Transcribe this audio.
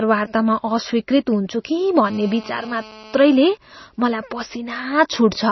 अन्तर्वार्तामा अस्वीकृत हुन्छु कि भन्ने विचार मात्रैले मलाई पसिना छुट्छ।